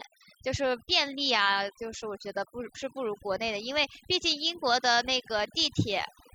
就是便利啊，就是我觉得不是不如国内的，因为毕竟英国的那个地铁。